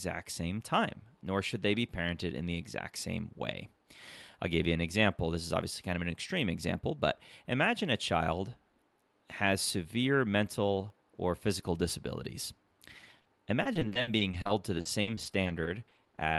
exact same time, nor should they be parented in the exact same way. I'll give you an example. This is obviously kind of an extreme example, but imagine a child has severe mental or physical disabilities. Imagine them being held to the same standard